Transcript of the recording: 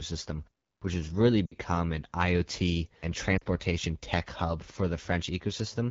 ecosystem, which has really become an IoT and transportation tech hub for the French ecosystem.